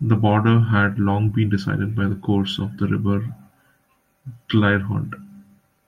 Their border had long been decided by the course of the river Glyrhond.